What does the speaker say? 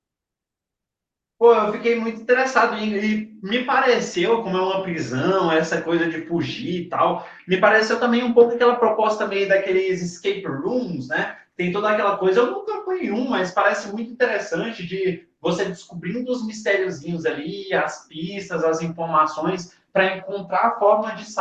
Pô, eu fiquei muito interessado em, e me pareceu, como é uma prisão, essa coisa de fugir e tal, me pareceu também um pouco aquela proposta meio daqueles escape rooms, né? Tem toda aquela coisa, eu nunca fui em um, mas parece muito interessante de você descobrindo os mistériozinhos ali, as pistas, as informações, para encontrar a forma de